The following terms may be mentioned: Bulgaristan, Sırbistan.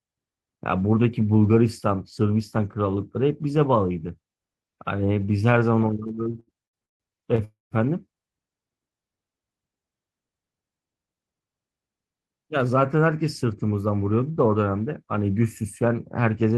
Ya buradaki Bulgaristan, Sırbistan krallıkları hep bize bağlıydı. Hani biz her zaman onları efendim ya zaten herkes sırtımızdan vuruyordu da o dönemde. Hani güçsüzken herkes